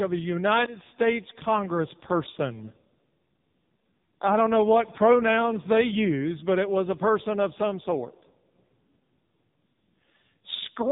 of a United States congressperson. I don't know what pronouns they use, but it was a person of some sort.